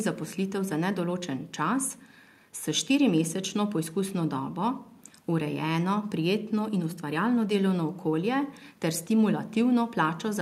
zaposlitev za nedoločen čas s štirimesečno poizkusno dobo, urejeno, prijetno in ustvarjalno delovno okolje ter stimulativno plačo